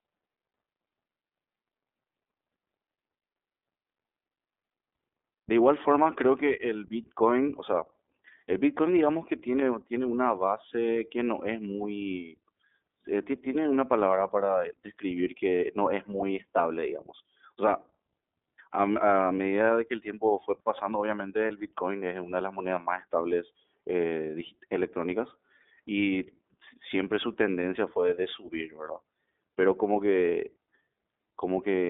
De igual forma, creo que el Bitcoin, o sea, el Bitcoin digamos que tiene, tiene una base que no es muy, eh, ti- tiene una palabra para describir que no es muy estable, digamos. O sea, a, a medida de que el tiempo fue pasando, obviamente el Bitcoin es una de las monedas más estables eh, digi- electrónicas y si- siempre su tendencia fue de subir, ¿verdad? Pero como que como que